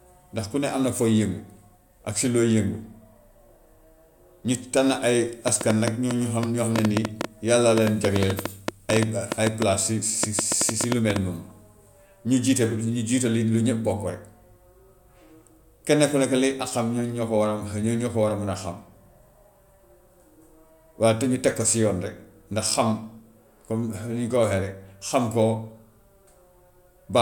ndax ku ne am na fooy yëngu ak si looy yëngu. Ñu tànn ay askan nag ñu ñu xam ñoo xam ne nii yàlla leen jagleel ay ay palaas si si si lu mel noonu, ñu jiite, ñu jiite lu ñëpp bokk rek, kenn ku nekk liy àqam ñoo ñoo ko war a ñoo ko war a mun a xam, waaye te ñu teg ko si yoon rek, ndax xam comme ni ñu ko waxee rek, xam ko